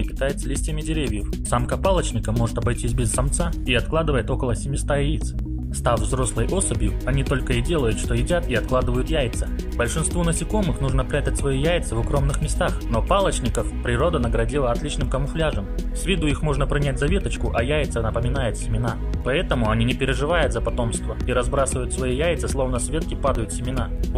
питаются листьями деревьев. Самка палочника может обойтись без самца и откладывает около 700 яиц. Став взрослой особью, они только и делают, что едят и откладывают яйца. Большинству насекомых нужно прятать свои яйца в укромных местах, но палочников природа наградила отличным камуфляжем. С виду их можно принять за веточку, а яйца напоминают семена. Поэтому они не переживают за потомство и разбрасывают свои яйца, словно с ветки падают семена.